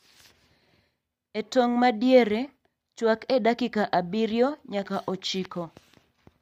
E tong' madiere, chwak e dakika abirio nyaka ochiko